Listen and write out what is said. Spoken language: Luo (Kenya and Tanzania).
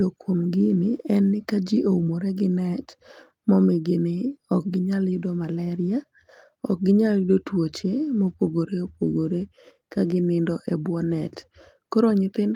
kuom gini en ni ka ji oumore gi net ok ginyal yudo malaria ok ginyal yudo tuoche mopogore opogore ka ginindo e buo net, koro nyithindo